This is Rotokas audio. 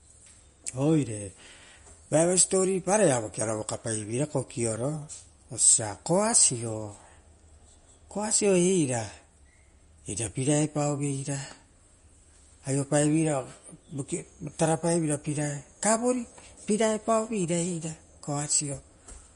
Oire voeaia siposipo pa oea vokiavo vokapaiveira kokiora, oisio osia koasio, koasio eira regen paovera aiopavera tarapaevera aue kavori eira koasio